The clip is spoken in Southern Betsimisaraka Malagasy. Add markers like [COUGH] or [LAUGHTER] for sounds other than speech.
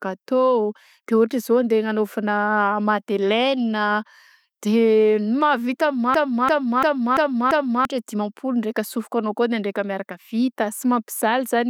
gatô de ôhatra zao andeha agnanaovana madelena [HESITATION] de mavita maro ôhatra hoe dimampolo ndraika asofoka anao akao na ndraika miaraka vita sy mampijaly zany